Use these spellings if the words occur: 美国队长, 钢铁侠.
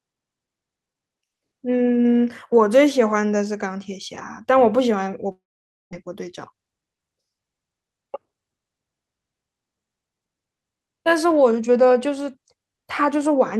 嗯，我最喜欢的是钢铁侠，但我不喜欢，我美国队长。但是我就觉得，就是他就是完